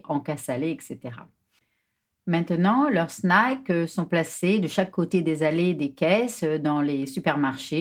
en salé, etc. Maintenant, leurs snacks euh, sont placés de chaque côté des allées des caisses euh, dans les supermarchés